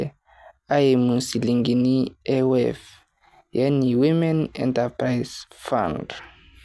aimu shilingini e WEF yaani Women Enterprise Funds.